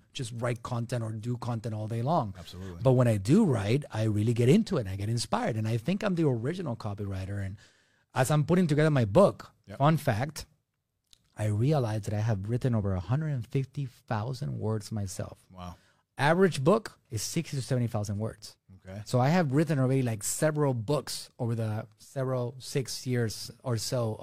just write content or do content all day long. Absolutely. But when I do write, I really get into it. And I get inspired, and I think I'm the original copywriter. And as I'm putting together my book, yep. fun fact, I realized that I have written over 150,000 words myself. Wow. Average book is 60 to 70,000 words. Okay. So I have written already like several books over the several six years or so